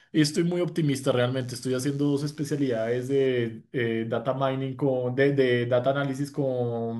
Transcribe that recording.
Y estoy muy optimista realmente. Estoy haciendo dos especialidades de eh, data mining con, de, de data análisis con